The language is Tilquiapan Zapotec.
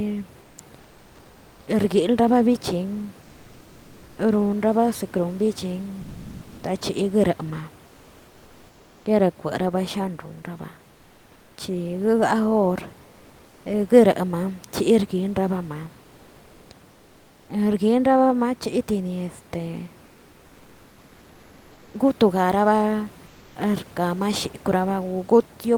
rguin rababichil ronraba sekron bichien, tachi gueramaꞌa garaꞌ kwaraꞌ bashakꞌraba, chigoga or hegueremmaꞌ eguin rebama, erguin raba mache tini este goto garaba orkamashi gabaotiop